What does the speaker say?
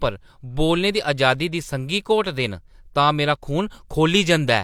पर बोलने दी अजादी दी संघी घोटदे न तां मेरा खून खौली जंदा